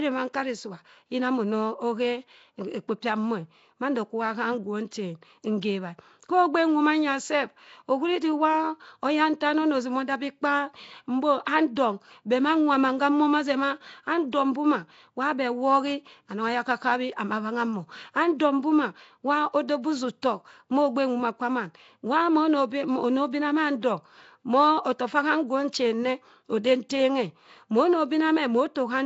ha nkarisua yina mono aghe ekpo pya mmok e. mando kwu iwa ham ngwong chen, nkhebha e ho ogbe nwo manya sef, ohuri diwa oyantana ono asima oda bii kparr, mbo andong, bhe ma nwa mann gha mok ma sẹ ma. Andong mboma, wa beh wohi, anong aya gha ghabhi beh ma bhangha mmok. Andong mboma, wa edo obusuk tok ma ogbe nwoma kwa mann. wo mo ono bina ma anodong otok ffa ham ngwong chem nne ode nteng e. mo ono bima moh mo otoha